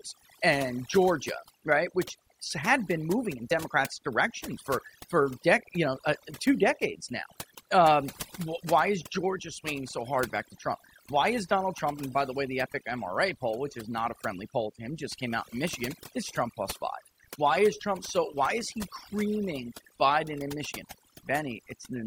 and Georgia, right, which had been moving in Democrats' directions for for dec you know uh, uh two decades now. Um, why is Georgia swinging so hard back to Trump? Why is Donald Trump, and by the way, the Epic MRA poll, which is not a friendly poll to him, just came out in Michigan, it's Trump plus five. Why is Trump so, why is he creaming Biden in Michigan? Benny, it's the